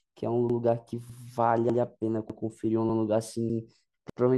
que é um lugar que vale a pena conferir, um lugar assim, provavelmente